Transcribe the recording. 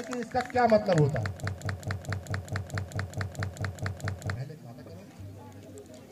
कि इसका क्या मतलब होता है